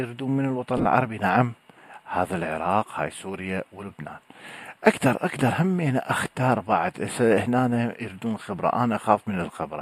يردون من الوطن العربي نعم هذا العراق هاي سوريا ولبنان أقدر أقدر هم هنا أختار بعد هنا يردون خبرة أنا أخاف من الخبرة